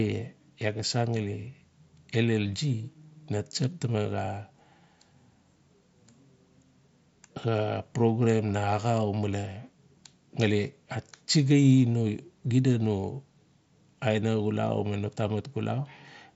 bi iaa ga san ngali llg na tsap taman xaa-xa programe na axau male ngali atsigai no xida bo aina xulau ma no tamat xulau